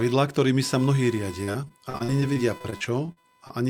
pravidlá, ktorými sa mnohí riadia a ani nevedia prečo a ani